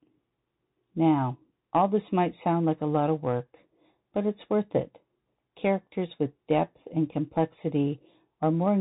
Now, all this might sound like a lot of work, but it's worth it. Characters with depth and complexity are more